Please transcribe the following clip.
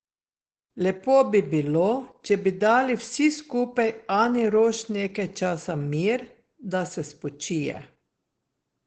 Lepo bi bilo, če bi dali vsi skupaj Ani Roš nekaj časa mir, da se spočije.